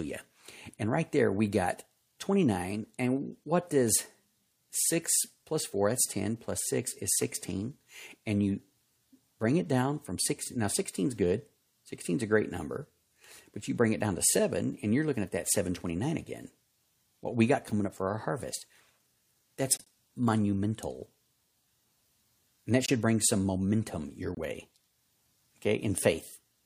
you. And right there, we got 29. And what does 6 plus 4, that's 10, plus 6 is 16. And you bring it down from 16. Now, 16 is good. 16 is a great number. But you bring it down to 7, and you're looking at that 729 again. What we got coming up for our harvest. That's monumental. And that should bring some momentum your way, okay, in faith.